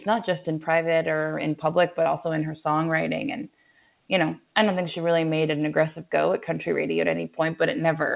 not just in private or in public, but also in her songwriting. And, you know, I don't think she really made an aggressive go at country radio at any point, but it never,